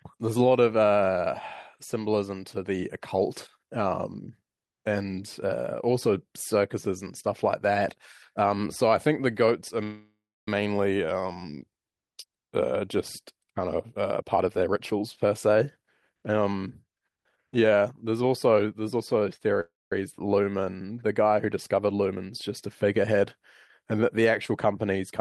there's a lot of uh symbolism to the occult um and uh also circuses and stuff like that um so I think the goats are mainly um uh, just kind of uh part of their rituals per se um yeah, there's also there's also theories that Lumen, the guy who discovered Lumen's just a figurehead, and that the actual company's kind